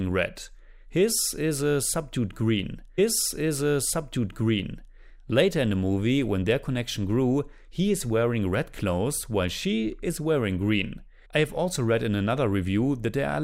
red, his is a subdued green. Later in the movie, when their connection grew, he is wearing red clothes while she is wearing green. I have also read in another review that there are a